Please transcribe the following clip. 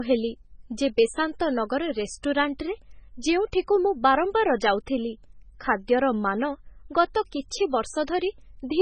ହେଲି ଯେ ବେସାନ୍ତ ନଗର ରେଷ୍ଟୁରାଣ୍ଟରେ, ଯେଉଁଠିକୁ ମୁଁ ବାରମ୍ବାର ଯାଉଥିଲି, ଖାଦ୍ୟର ମାନ ଗତ କିଛି ବର୍ଷ ଧରି